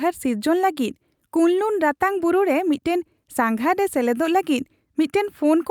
ᱥᱤᱨᱡᱚᱱ ᱞᱟᱹᱜᱤᱫ ᱠᱩᱱᱼᱞᱩᱱ ᱨᱟᱛᱟᱝ ᱵᱩᱨᱩ ᱨᱮ ᱢᱤᱫᱴᱟᱝ ᱥᱟᱸᱜᱷᱟᱨ ᱨᱮ ᱥᱮᱞᱮᱫᱚᱜ ᱞᱟᱹᱜᱤᱫ ᱢᱤᱫᱴᱟᱝ ᱯᱷᱳᱱ